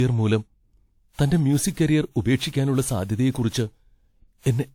fear മൂലം തന്റെ music career ഉപേക്ഷിക്കാനുള്ള സാധ്യതയെക്കുറിച്ച് എന്നെ